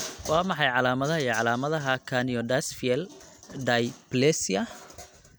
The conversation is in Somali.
Waa maxay calaamadaha iyo calaamadaha Craniodiaphyseal dysplasia?